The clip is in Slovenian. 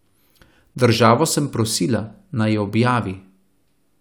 Državo sem prosila, naj jo objavi.